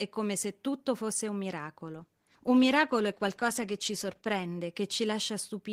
è come se tutto fosse un miracolo. Un miracolo è qualcosa che ci sorprende, che ci lascia stupiti,